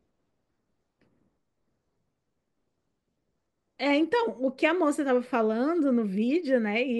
É, então, o que a moça estava falando no vídeo, né, e